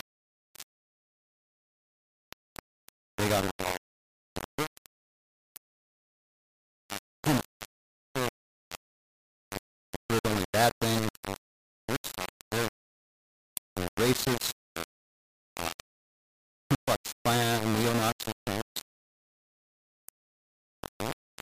happening in the 60s and 70s at that time. And they got involved with the John Birch Society. And when I heard that, I go, oh my gosh, that's terrible. Uh, I've, I've heard only bad things. Uh, Birch Society, they're, they're racist, they're uh, uh Ku Klux Klan, neo Nazi types. And uh, my parents are good